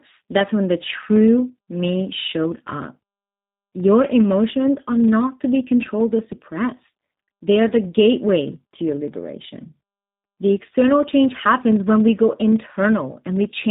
that's when the true me showed up. Your emotions are not to be controlled or suppressed. They are the gateway to your liberation. The external change happens when we go internal and we